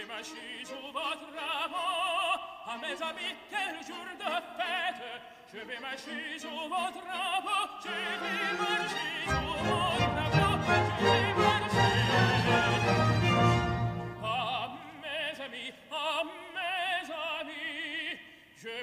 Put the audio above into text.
marcher sur votre rameau, à mes amis, quel jour de fête, je vais marcher sur votre rameau, je vais marcher votre je vais marcher. À mes amis, à mes amis, je